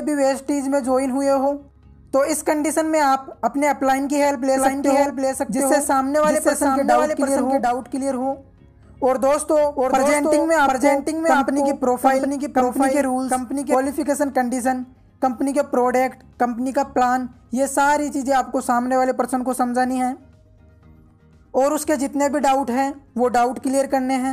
अभी वेस्टीज में ज्वाइन हुए हो तो इस कंडीशन में आप अपने अपलाइन की हेल्प ले सकते हो जिससे सामने वाले पर्सन के डाउट क्लियर हो और दोस्तों प्रेजेंटिंग में आपको कंपनी की प्रोफाइल कंपनी के रूल्स क्वालिफिकेशन कंडीशन कंपनी के प्रोडक्ट कंपनी का प्लान ये सारी चीज़ें आपको सामने वाले पर्सन को समझानी है और उसके जितने भी डाउट हैं वो डाउट क्लियर करने